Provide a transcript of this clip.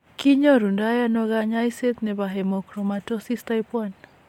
kinyoru ndo ano kanyaiset nebo hemochromatosis type1